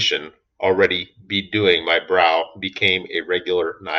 already bedewing my brow, became a regular